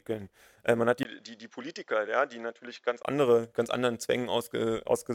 entwickeln. Äh, man hat die, die, die Politiker, ja, die natürlich ganz andere, ganz anderen Zwängen ausge,